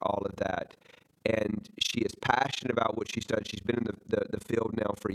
all of that and she is passionate about what she's done. She's been in the, the, the field now for